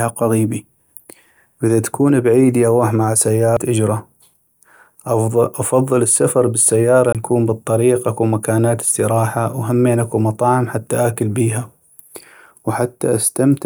قغيبي ، واذا تكون بعيدي اغوح مع سيارة أجرة ، أفضل السفر بالسيارة يكون بالطريق اكو مكانات استراحة وهمين اكو مطاعم حتى أكل بيها ، وحتى استمتع